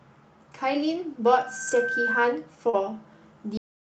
Kailyn bought Sekihan for Diandra